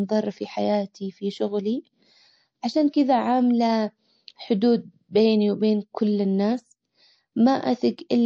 إنضر في حياتي في شغلي عشان كدا عاملة حدود بيني وبين كل الناس ما أثق الا